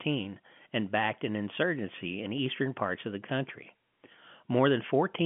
and backed an insurgency in eastern parts of the country. More than